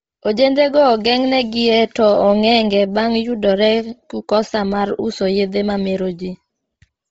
Ojende go ogengnegi e to ong`enge bang yudore ku kosa mar uso yedhe ma meroji